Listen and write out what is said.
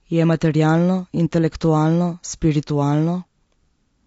Je materialno, intelektualno, spiritualno?